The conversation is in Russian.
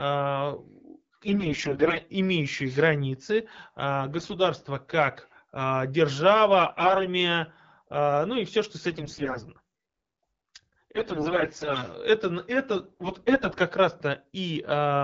имеющую, имеющую границы, государство как держава, армия, ну и все, что с этим связано. Это называется, это, это, вот этот как раз-то и э,